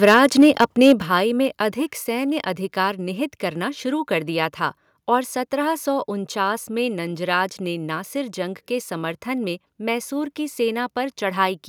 देवराज ने अपने भाई में अधिक सैन्य अधिकार निहित करना शुरू कर दिया था और सत्रह सौ उनचास में नंजराज ने नासिर जंग के समर्थन में मैसूर की सेना पर चढ़ाई